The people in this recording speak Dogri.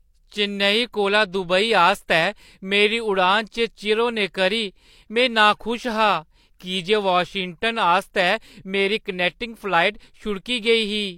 चेन्नई कोला दुबई आस्तै मेरी उड़ान च चिर होने करी में नाखुश हा की जे वाशिंगटन आस्तै मेरी कनैक्टिंग उड़ान छुड़की गेई ही।